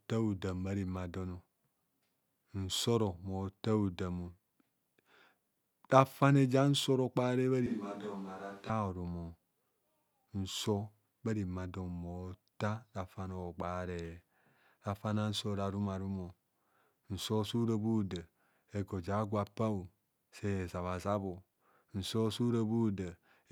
othaa hodaam o rafene ja nsor okpare bha remadon ma rathaa horum nsor bharemadon maotta horum. Nsor so ora bho hoda egor ja agwo akpa se ezab azab. Nsor